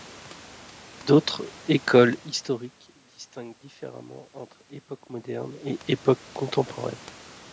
D'autres écoles historiques distinguent différemment entre Époque moderne et Époque contemporaine.